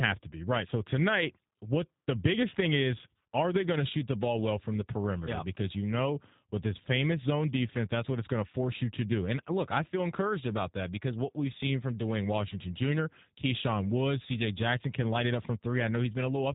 have to be right. So tonight, what the biggest thing is are they going to shoot the ball well from the perimeter? Because you know, with this famous zone defense, that's what it's going to force you to do. And look, I feel encouraged about that because what we've seen from Duane Washington Jr., Keyshawn Woods, CJ Jackson can light it up from three. I know he's been a little up